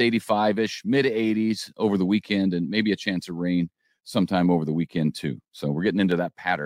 85 ish, mid 80s over the weekend, and maybe a chance of rain sometime over the weekend too. So we're getting into that pattern,